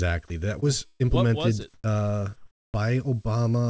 Exactly. That was implemented was uh, by Obama.